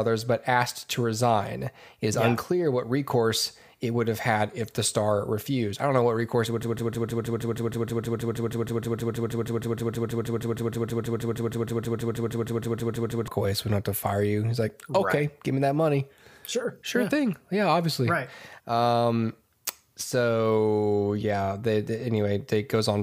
Brothers, but asked to resign. It is yeah. unclear what recourse it would have had if the star refused. I don't know what recourse it would walk away, so we don't have to fire you. He's like, okay, right. give me that money. Sure, sure yeah. thing. Yeah, obviously. Right. Um, so yeah, they, they, anyway, they goes on